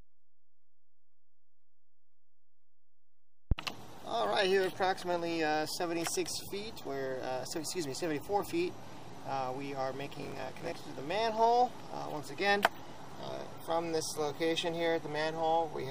All right, here approximately uh, 76 feet, where uh, so, excuse me, 74 feet. Uh, we are making a uh, connection to the manhole. Uh, once again, uh, from this location here at the manhole, we